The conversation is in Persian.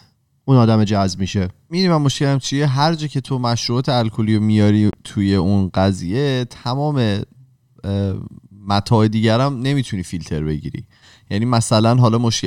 اون آدم جذب میشه میدونی من مشکلم چیه هر جا که تو مشروعات الکلی رو میاری توی اون قضیه تمام متاع دیگرم نمیتونی فیلتر بگیری یعنی مثلا حالا مشکلی